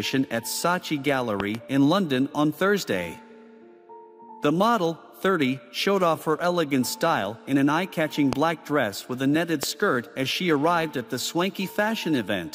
at Saatchi Gallery in London on Thursday. The model, 30, showed off her elegant style in an eye-catching black dress with a netted skirt as she arrived at the swanky fashion event.